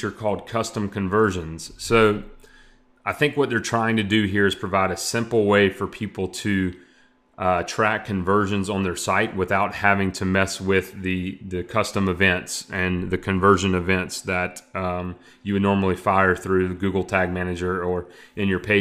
called custom conversions. So I think what they're trying to do here is provide a simple way for people to uh, track conversions on their site without having to mess with the the custom events and the conversion events that um, you would normally fire through Google Tag Manager or in your page